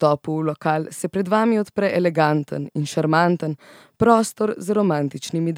vstopu v lokal se pred vami odpre eleganten in šarmanten prostor z romantičnimi